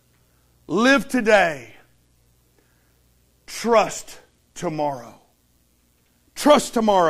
Live today. Trust tomorrow. Trust tomorrow.